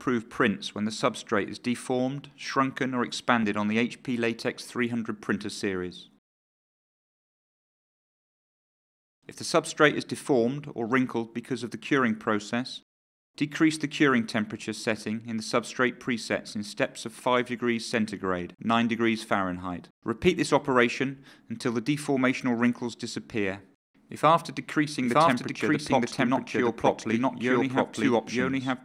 improve prints when the substrate is deformed, shrunken or expanded on the HP Latex 300 printer series. If the substrate is deformed or wrinkled because of the curing process, decrease the curing temperature setting in the substrate presets in steps of 5 degrees centigrade, 9 degrees Fahrenheit. Repeat this operation until the deformation or wrinkles disappear if after decreasing the temperature the plots do not cure properly, you only have two options.